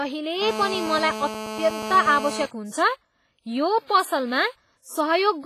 जहिले पनि मलाई अत्यन्त आवश्यक हुन्छ यो पसलमा सहयोग